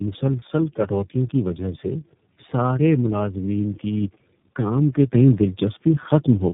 مسلسل کٹوتیوں کی وجہ سے سارے ملازمین کی کام کے تئیں دلچسپی ختم ہو